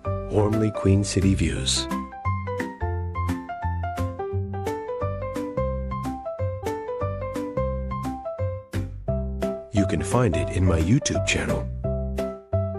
Hormley Queen City Views. You can find it in my YouTube channel.